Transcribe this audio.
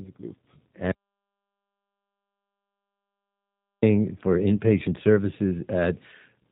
the group. And playing for inpatient services at